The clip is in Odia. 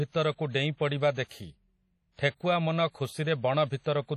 ଭିତରକୁ ଡ଼େଇଁ ପଡ଼ିବା ଦେଖି, ଠେକୁଆ ମନ ଖୁସିରେ ବଣ ଭିତରକୁ